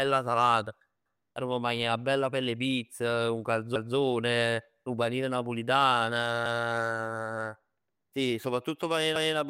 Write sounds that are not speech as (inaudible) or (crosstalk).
salata, arò m' magn na bella fell 'e pizz, un calzone, nu panin napulitan. (hesitation) Sì soprattutto, o' panin